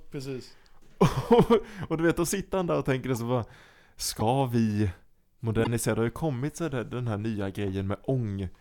Precis. Och, och du vet, då sitter han där och tänker det så bara, ska vi modernisera? Det har ju kommit så där, den här nya grejen med ång